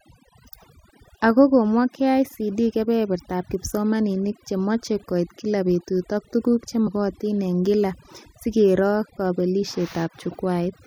Akoi komwa KICD kebebertaab kipsomanink chemache koit kila betut ak tuguk chemagatin eng kila sikero kabelishetab chukwait